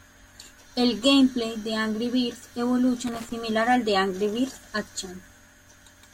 El gameplay de Angry Birds Evolution es similar al de Angry Birds Action!